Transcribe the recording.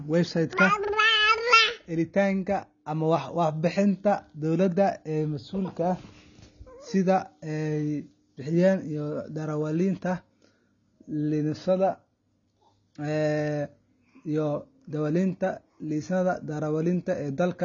website-ka hay’adda ama waaxda dowladda ee mas’uulka ka ah bixinta iyo diiwaangelinta laysannada darawalnimada ee dalkaaga.